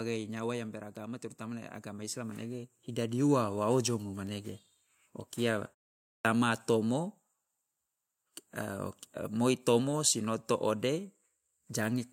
nyawa yang beragama terutama agama islam manege i dadi ua wa ojomo manege, o kia pertama tomo moi tomo, sinoto ode, jange